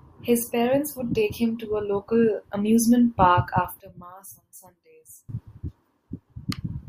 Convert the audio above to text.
His parents would take him to a local amusement park after Mass on Sundays.